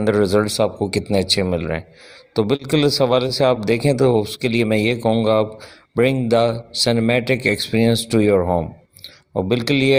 अंदर रिजल्ट्स आपको कितने अच्छे मिल रहे हैं तो बिल्कुल इस हवाले से आप देखें तो उसके लिए मैं ये कहूँगा आप bring the cinematic experience to your home और बिल्कुल ये